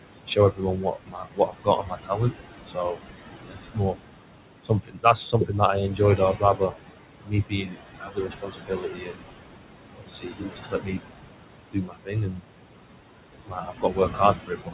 show everyone what my what I've got and my talent. So yeah, it's more something that's something that I enjoyed. I'd rather me be have the responsibility and obviously him just let me do my thing and like I've got to work hard for it, but I'm sure